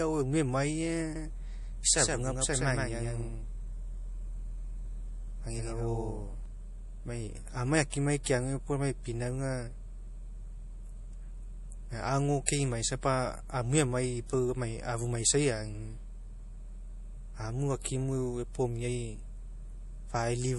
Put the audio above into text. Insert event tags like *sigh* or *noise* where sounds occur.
ao emue emai aga isa afuga puo isa eniai ageagu afeifa *hesitation* amai akimai keapu puo emai pinauga ago keiniaisa pau amue aniai pau afunaisai ague, amu akiniu epomiai faelifu